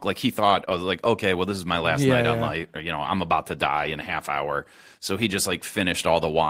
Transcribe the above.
Like he thought, oh, like okay, well, this is my last yeah, night on yeah. life, or you know, I'm about to die in a half hour. So he just like finished all the